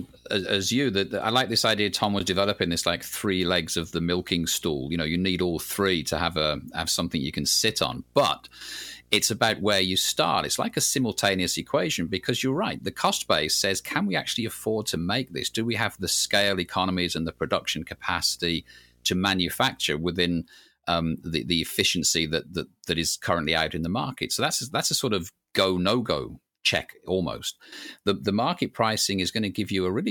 as, as you that, that i like this idea tom was developing this like three legs of the milking stool you know you need all three to have a have something you can sit on but it's about where you start. It's like a simultaneous equation because you're right. The cost base says, can we actually afford to make this? Do we have the scale economies and the production capacity to manufacture within um, the, the efficiency that, that that is currently out in the market? So that's that's a sort of go no go check almost. The the market pricing is going to give you a really